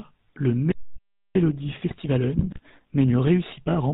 le Melodifestivalen mais ne réussit pas